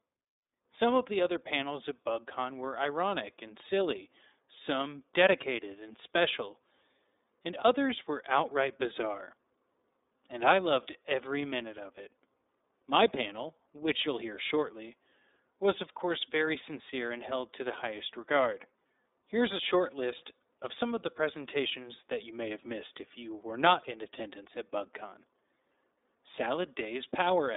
Some of the other panels at BugCon were ironic and silly, some dedicated and special, and others were outright bizarre. And I loved every minute of it. My panel, which you'll hear shortly, was of course very sincere and held to the highest regard. Here's a short list of some of the presentations that you may have missed if you were not in attendance at BugCon. Salad Days Power